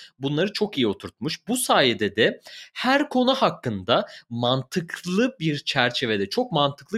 Bunları çok iyi oturtmuş. Bu sayede de her konu hakkında mantıklı bir çerçevede, çok mantıklı